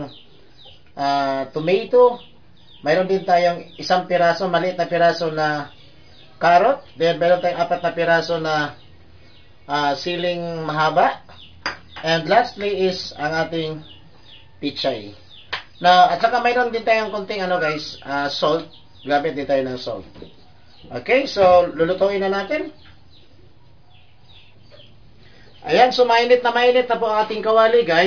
uh, tomato, meron din tayong isang piraso, maliit na piraso na carrot, then meron tayong apat na piraso na uh, siling mahaba, and lastly is ang ating pichay. Now, at saka meron din tayong konting ano guys, uh, salt, gamit din tayo ng salt. Okay, so lulutuin na natin. Ayan, so mainit na mainit na po ating kawali